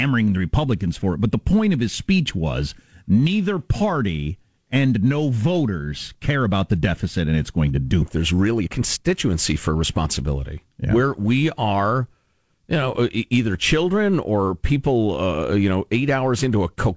hammering the Republicans for it. But the point of his speech was neither party and no voters care about the deficit and it's going to doom there's really a constituency for responsibility. Yeah. Where we are, you know, either children or people, uh, you know, eight hours into a